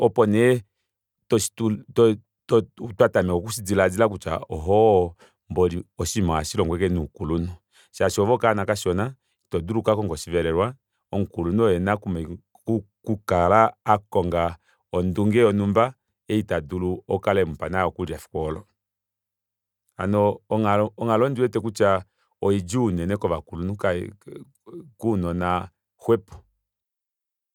opo nee toshi to- to- twatameka okushidilaadila kutya ohhh mboli oshinima ohashilongo ashike noukulunhu shaashi oove okanona kashona itodulu okukakonga oshivelelwa omukulunhu oye ena okukala akonga ondunge yonumba ei tadulu okukala emupa nayo efiku olo ano ondiwete kutya onghalo oidjuu unene kovakulunhu kounona xwepo